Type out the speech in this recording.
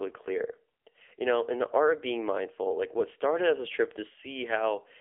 clear. You know, in the art of being mindful, like what started as a trip to see how